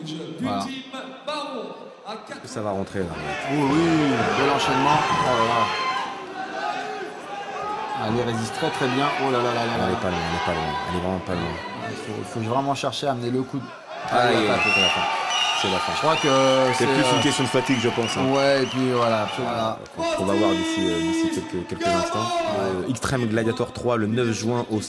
du voilà. Ça va rentrer là. Oh oui, de l'enchaînement. Oh ah, Elle résiste très très bien. Oh là là là là. Elle est pas loin, elle est pas loin. Elle est vraiment pas loin. Il faut, vraiment chercher à amener le coup. De... c'est la, fin. Je crois que c'est plus une euh, question de fatigue, je pense. Hein. Ouais, et puis voilà. On va voir d'ici euh, quelques, instants. Xtreme Extreme Gladiator 3 le 9 juin au